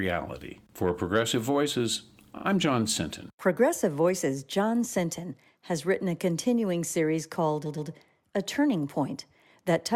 reality. For Progressive Voices, I'm John Sinton. Progressive Voices' John Sinton has written a continuing series called A Turning Point that